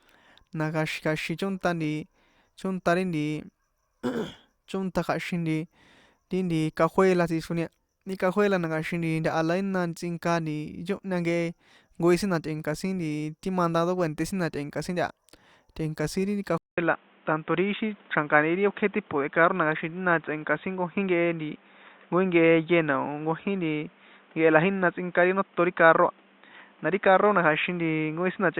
na kja̱xin chónta ri nti jjjjj chónta kja̱xin nti ti nti cajuela tsixroni a ti cajuela na kja̱xin nti ntaha na jína tsꞌinka nti nchóhan nkehe nkojín sin na tꞌe̱nka sin nti ti mandado kuènté sin na tꞌe̱nka sin ntaha tꞌe̱nka sin ri cajuela a tanto ri ixi xrja̱nká ri ókje tipo de carro na kja̱xin jína tsꞌenka sin nkojin nkehe nti njkojin nkehe iye na nkojin nti nkeh la jína tsꞌnka ri nóton ri carro a na ri carro na kja̱xin nti nkojin sin